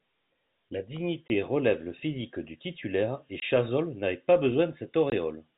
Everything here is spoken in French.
La dignité relève le physique du titulaire et Chazolles n'avait pas besoin de cette auréole.